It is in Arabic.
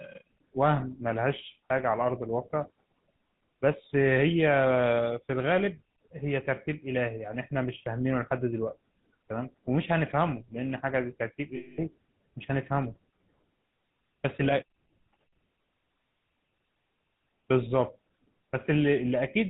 آه، وهم ملهاش حاجه على ارض الواقع بس هي في الغالب هي ترتيب الهي يعني احنا مش فاهمينه لحد دلوقتي تمام ومش هنفهمه لان حاجه دي ترتيب الهي مش هنفهمه بس اللي بالظبط بس اللي, اللي اكيد